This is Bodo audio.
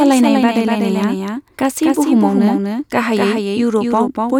सालायनाय बादायलायनाया गासै बुहुमावनो, गाहायै इउर'पआव